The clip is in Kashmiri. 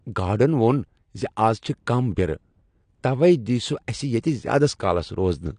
گارڈن ووٚن ز از چھ کم برٕ۔ توے دیہ سہ اسہ ییٚتہ زیٛادٕ کالس روزنہٕ۔